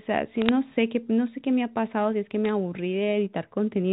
sea, sí no sé qué, no sé qué me ha pasado, si es que me aburrí de editar contenido,